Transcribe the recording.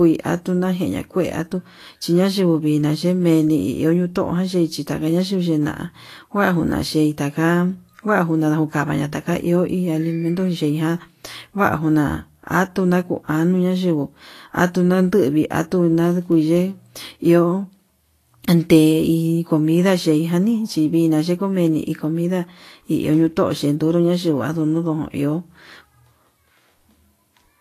atuu ñanjiña kue atuu xhina xhinguvina yeneni iho yiu xhina'a kuajuna xhetaka kuajuna ndakujavaña tuka iho alimento xhi'a nguajuna atuna anuu naku atunanduvi atuu nakuye iho atein comida ye'í janin chivina nikomini ni comida iho nuntochi naku unduu n aku ihó.